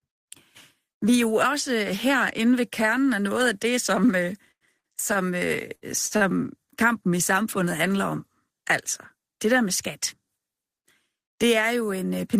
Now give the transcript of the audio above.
vi er jo også her inde ved kernen af noget af det, som, øh, som, øh, som kampen i samfundet handler om. Altså, det der med skat. Det er jo en øh,